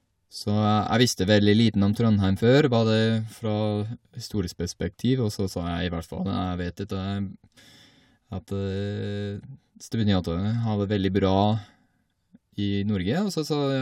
jeg vet at at studentene har det veldig bra i Norge, og så sa